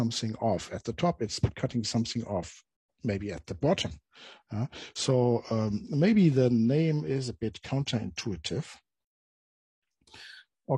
something off at the top, it's cutting something off maybe at the bottom. Uh, so um, maybe the name is a bit counterintuitive.